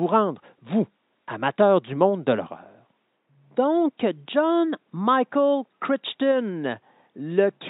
rendre, vous, amateurs du monde de l'horreur. Donc, John Michael Crichton, le